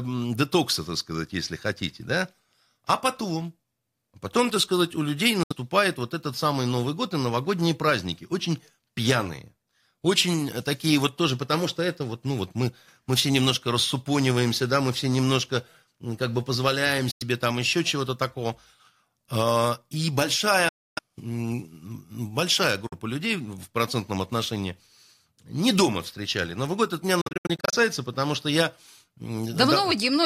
детокса, так сказать, если хотите, да. А потом, потом, так сказать, у людей наступает вот этот самый Новый год и новогодние праздники, очень пьяные очень э, такие вот тоже, потому что это вот, ну вот мы, мы все немножко рассупониваемся, да, мы все немножко как бы позволяем себе там еще чего-то такого. А, и большая, большая группа людей в процентном отношении не дома встречали. Новый год это меня, например, не касается, потому что я да, да многие, многие,